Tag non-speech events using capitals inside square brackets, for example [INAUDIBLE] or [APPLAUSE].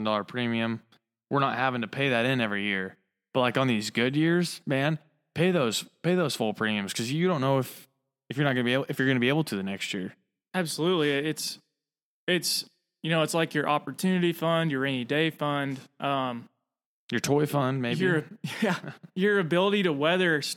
premium, we're not having to pay that in every year. But like on these good years, man, pay those pay those full premiums because you don't know if if you're not gonna be able if you're gonna be able to the next year. Absolutely, it's it's you know it's like your opportunity fund, your rainy day fund, um, your toy fund, maybe your [LAUGHS] yeah your ability to weather